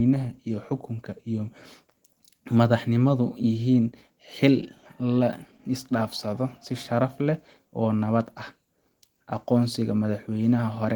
iyo xukunka iyo madaxnimadu iyo in xil lisdafsado si sharaf leh oo nabad ah, aqonsiga madaxweynihi hore